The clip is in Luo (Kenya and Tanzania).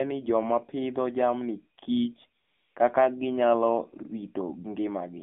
ni joma pidho jamni kich kaka ginyalo rito ngimagi.